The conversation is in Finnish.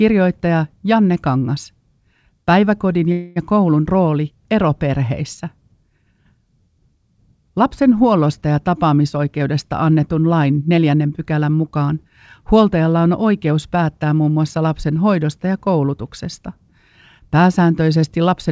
Kirjoittaja Janne Kangas. Päiväkodin ja koulun rooli eroperheissä. Lapsen huollosta ja tapaamisoikeudesta annetun lain neljännen pykälän mukaan huoltajalla on oikeus päättää muun muassa lapsen hoidosta ja koulutuksesta. Pääsääntöisesti lapsen